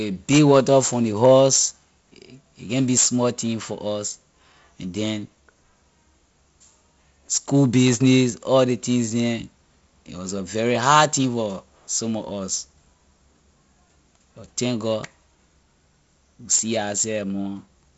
will beat water from ley house a can’t be small thing for us and then school business all ley things them it was a very hard thing for some of us but thank god we see ourself among